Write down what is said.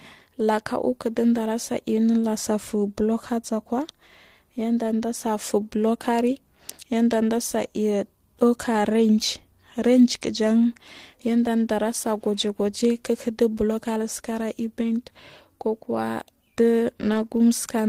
lakawu ndesai fuh bulok zikwayanɗa ɗesai hih bulorkar yannɗa ɗase iy ucaren renge jan yanɗa ɗerese goge goge kik ɗu buluk ri sikara iyi ben kukuwa ɗinagu sika